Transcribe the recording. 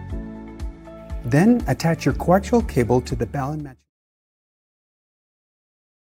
Then attach your coaxial cable to the balun matching transformer as shown.